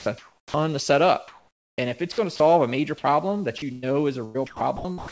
a ton to set up. And if it's going to solve a major problem that you know is a real problem,